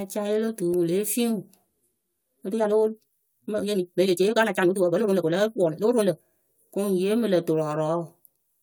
ca ye lo tu wɨ le fii ŋwɨ oturu ya lóo woolu mi yee mɨ mɨŋ e lee ci eye kǝ́ ala ca no tuwǝ vǝ́ lo roŋ lǝ ko lóo roŋ kɨ ŋ yeemɩ lo turɔɔrɔɔ